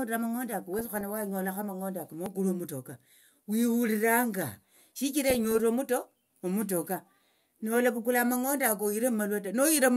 amang'ondo wetsukhana wanyolakho amang'ondo ako mokule omutoka wihuliranga shichira enyolere omutoka nolavukula amang'ondo ako oyire mumalwa ta nohira